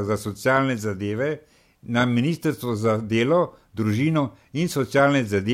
za socialne zadeve na ministrstvu za delo, družino in socialne